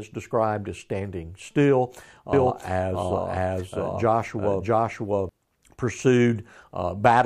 is described as standing still uh, as uh, uh, Joshua pursued uh, battle